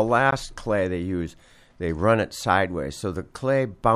last clay they use, they run it sideways, so the clay bounces